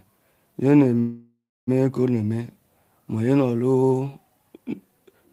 nye ne me ko one me. ma nye olu